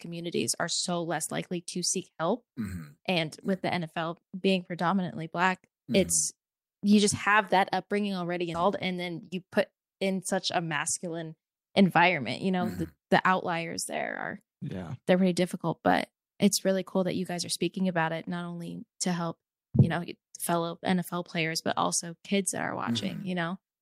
communities are so less likely to seek help mm-hmm. and with the nfl being predominantly black mm-hmm. it's you just have that upbringing already mm-hmm. installed mm-hmm. and then you put in such a masculine environment you know the, mm-hmm. the outliers there are yeah they're pretty difficult but it's really cool that you guys are speaking about it not only to help you know fellow nfl players but also kids that are watching mm-hmm. you know